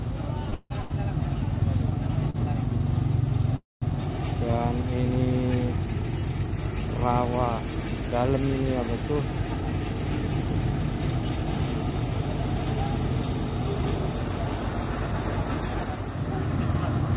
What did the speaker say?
dan ini rawa dalam ini ya betul